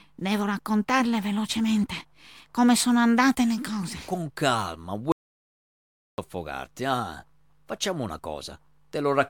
devo raccontarle velocemente come sono andate le cose. Con calma, soffocarti, ah. Facciamo una cosa. Te lo